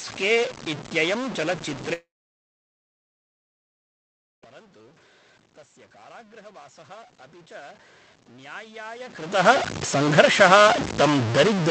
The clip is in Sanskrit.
इत्ययं चलच्चित्रेषु परन्तु तस्य कारागृहवासः अपि च न्याय्याय कृतः सङ्घर्षः तं दरिद्रं